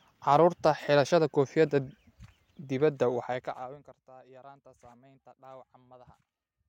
Carruurta, xidhashada koofiyadda dibadda waxay kaa caawin kartaa yaraynta saamaynta dhaawaca madaxa.